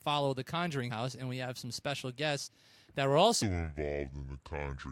follow the Conjuring House, and we have some special guests that were also involved in the Conjuring